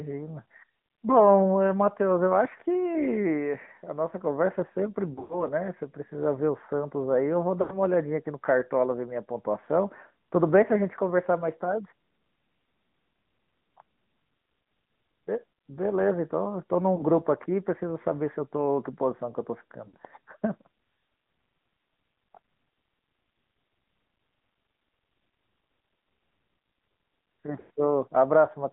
imagina. Bom, eh, Matheus, eu acho que a nossa conversa é sempre boa, né? Você precisa ver o Santos aí. Eu vou dar uma olhadinha aqui no Cartola, ver minha pontuação. Tudo bem se a gente conversar mais tarde? Be- beleza, então. Estou num grupo aqui, preciso saber se eu tô, que posição que eu tô ficando. Fechou. Abraço,